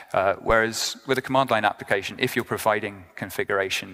Uh, whereas with a command line application, if you're providing configuration,